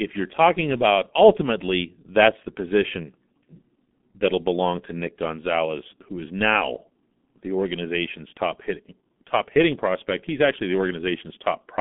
If you're talking about ultimately, that's the position that'll belong to Nick Gonzales, who is now the organization's top hitting top hitting prospect. He's actually the organization's top